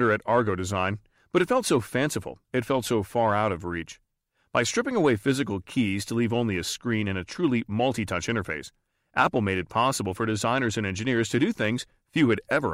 at Argo Design, but it felt so fanciful, it felt so far out of reach. By stripping away physical keys to leave only a screen and a truly multi touch interface, Apple made it possible for designers and engineers to do things few had ever